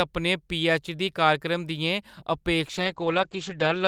अपने PhD. कार्यक्रम दियें अपेक्षाएं कोला किश डर